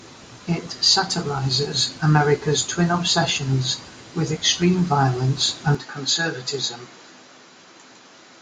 It satirizes America's twin obsessions with extreme violence and conservatism.